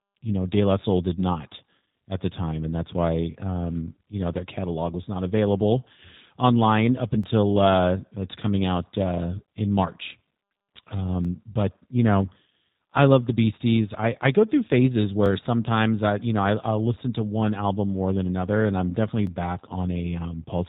you know, De La Soul did not at the time, and that's why um, you know their catalog was not available online up until uh, it's coming out uh, in March. Um, but you know, I love the Beasties. I, I go through phases where sometimes I, you know, I, I'll listen to one album more than another, and I'm definitely back on a um, Paul's